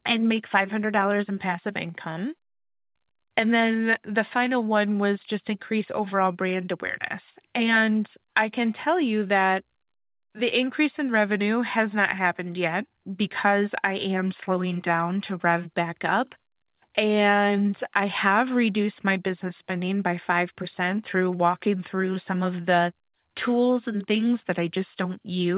and make $500 in passive income. And then the final one was just increase overall brand awareness. And I can tell you that the increase in revenue has not happened yet because I am slowing down to rev back up. And I have reduced my business spending by 5% through walking through some of the tools and things that I just don't use